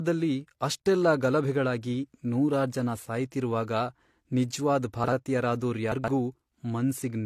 ಅಷ್ಟೆಲ್ಲ ಗಲಭೆಗಳಾಗಿ ನೂರಾರ್ ಜನ ಸಾಯ್ತಿರುವಾಗ ನಿಜ್ವಾದ್ ಭಾರತೀಯರಾದೋರ್ ಯಾರ್ಗೂ ಮನ್ಸಿಗ್